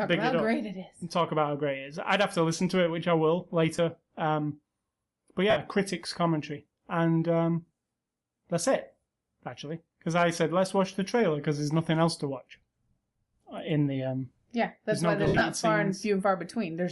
about how great it is. Talk about how great it is. I'd have to listen to it, which I will later. Um, but yeah, critics commentary, and um, that's it. Actually because I said let's watch the trailer because there's nothing else to watch uh, in the um. Yeah, that's there's why no there's not far scenes. and few and far between. There's